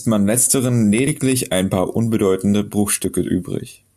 man letzteren lediglich ein paar unbedeutende Bruchstücke übrig.